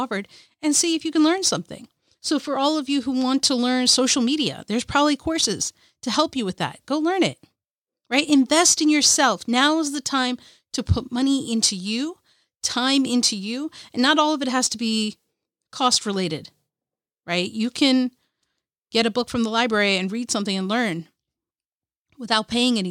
offered, and see if you can learn something. So, for all of you who want to learn social media, there's probably courses to help you with that. Go learn it, right? Invest in yourself. Now is the time to put money into you time into you. And not all of it has to be cost related, right? You can get a book from the library and read something and learn without paying